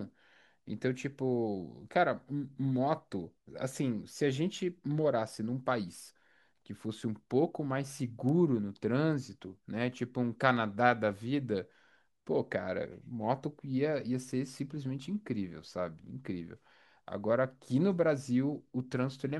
Então, tipo, cara, m- moto, assim, se a gente morasse num país que fosse um pouco mais seguro no trânsito, né? Tipo um Canadá da vida, Pô, cara, moto ia, ia ser simplesmente incrível, sabe? Incrível. Agora, aqui no Brasil, o trânsito ele